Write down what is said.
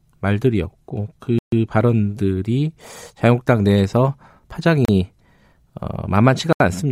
말들이었고 그 발언들이 자유한국당 내에서 파장이 어, 만만치가 않습니다.